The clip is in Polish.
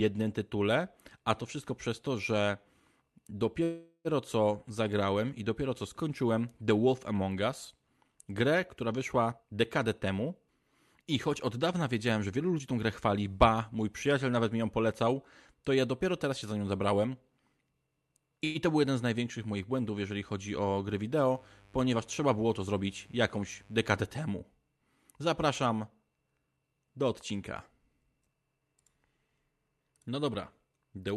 jednym tytule, a to wszystko przez to, że dopiero co zagrałem i dopiero co skończyłem The Wolf Among Us, grę, która wyszła dekadę temu, i choć od dawna wiedziałem, że wielu ludzi tą grę chwali, ba, mój przyjaciel nawet mi ją polecał, to ja dopiero teraz się za nią zabrałem. I to był jeden z największych moich błędów, jeżeli chodzi o gry wideo, ponieważ trzeba było to zrobić jakąś dekadę temu. Zapraszam do odcinka. No dobra, The